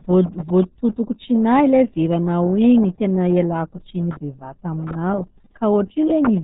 voa- voatotoko tsy nahy lehy veranao igny, tena ialako tsiny bevata aminao ka hôtrino lehy ny